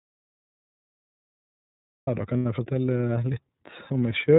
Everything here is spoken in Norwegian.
Ja, da kan jeg fortelle litt om meg sjøl.